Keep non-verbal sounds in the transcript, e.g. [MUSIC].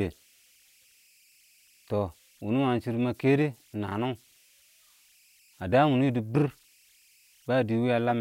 bɛɛn [NOISE] tɔ wʊnɔ wəng shɪdɔ mə kɛdɪ ɪng nənɪ [NOISE] ə fdəəm wʊnʊng yɪdɪbɪr, bə dɪɪ wɪɪ ə ləm